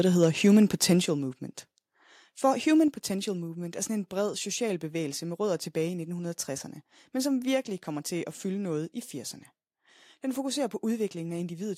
der hedder Human Potential Movement. For Human Potential Movement er sådan en bred social bevægelse med rødder tilbage i 1960'erne, men som virkelig kommer til at fylde noget i 80'erne. Den fokuserer på udviklingen af individets